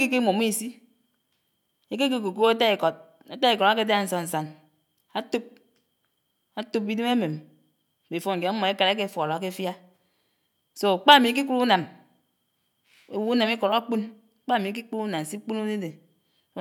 íkíkí mumó ísí, ékéké kòkòd átáíkód, átáíkód áké'dá ñsán ñsán átòp, átop ídem ámem before ñjèn ámmó ékárá ékéfóló k'áfiá. So ákpá ámikìkud unám, éw'unámikod ákpòn, ákpá ámikíkud unám s'íkpon ádédé. Ágwó